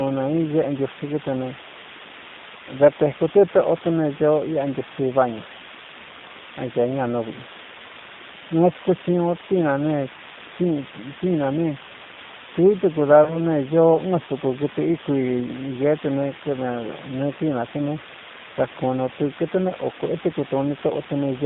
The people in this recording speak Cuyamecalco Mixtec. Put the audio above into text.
ne i ñéꞌe ntiosi kɨtɨ ne da tēkū tɨ́ tóꞌo tɨ́ ne ñoo iꞌa ntiusí váꞌ ña á ñēé ña nú viꞌi ɨɨn sakúchiñun tíinanentíin nā ne tu itɨ kudādu ne ñoo ɨ́ɨn stuku kɨtɨ í kui ñēé tɨ ne kne tíinā cá ne dá kunu tɨ kɨtɨ ne o kuēꞌe tɨ́ kutu ni toꞌo tɨ ne